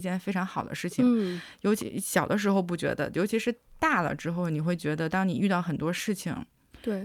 件非常好的事情。嗯，尤其小的时候不觉得，尤其是大了之后，你会觉得，当你遇到很多事情，对，